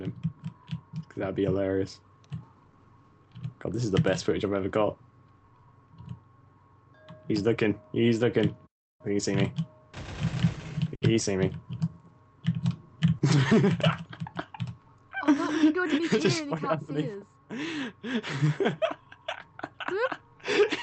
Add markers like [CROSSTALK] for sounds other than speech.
him. Because that'd be hilarious. God, this is the best footage I've ever got. He's looking. He's looking. Can you see me. He see me. oh, look, we go to be [LAUGHS] here and he can't see us. Whoop.